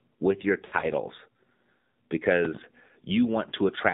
with your titles, because you want to attract